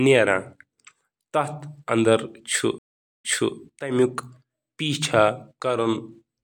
منٛز۔... نیویگیشن شروع کرنْہ